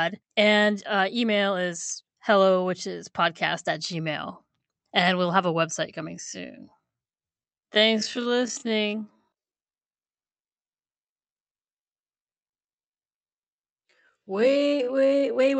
and uh, email is Hello Witches Podcast at Gmail. And we'll have a website coming soon. Thanks for listening. Wait, wait, wait,